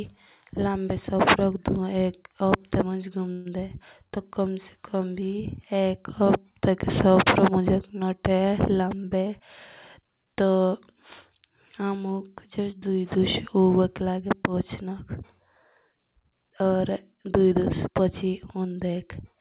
लमदे सफरोक जौन एक हफ्ते मुंज जूस एक हफ्ते के सफर मुंज नोथे जोला हमें तो हमुक दुश उबेक लागे पाहुचनोक या दुश पोचिक उंडेक